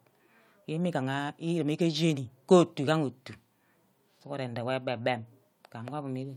yen mme gaha irume ke jeni, otu igaha otu sughuren idewor gbem-gbem gam ke ovum iye.